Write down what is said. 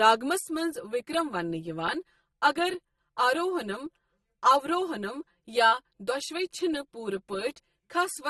راگمَس منٛز وکرم وننہٕ یِوان اگر آروہنم، آوروہنم، یا دۄشوے چھِنہٕ پوٗرٕ پٲٹھۍ کھس